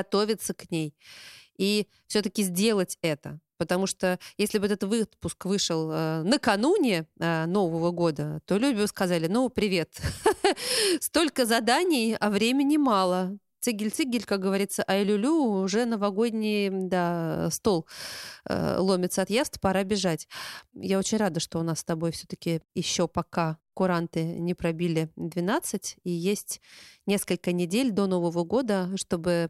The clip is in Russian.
подготовиться к ней и все-таки сделать это. Потому что если бы этот выпуск вышел э, накануне э, Нового года, то люди бы сказали, ну, привет, столько заданий, а времени мало цигель-цигель, как говорится, ай-лю-лю, уже новогодний да, стол э, ломится от яств, пора бежать. Я очень рада, что у нас с тобой все-таки еще пока куранты не пробили 12, и есть несколько недель до Нового года, чтобы